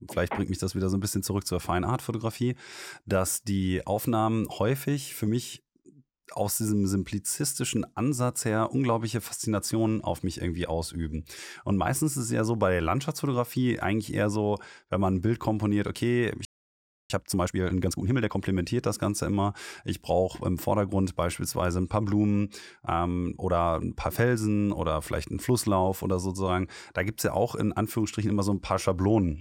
vielleicht bringt mich das wieder so ein bisschen zurück zur Fine Art Fotografie, dass die Aufnahmen häufig für mich aus diesem simplizistischen Ansatz her unglaubliche Faszinationen auf mich irgendwie ausüben. Und meistens ist es ja so bei der Landschaftsfotografie eigentlich eher so, wenn man ein Bild komponiert, okay, ich habe zum Beispiel einen ganz guten Himmel, der komplementiert das Ganze immer. Ich brauche im Vordergrund beispielsweise ein paar Blumen ähm, oder ein paar Felsen oder vielleicht einen Flusslauf oder sozusagen. Da gibt es ja auch in Anführungsstrichen immer so ein paar Schablonen.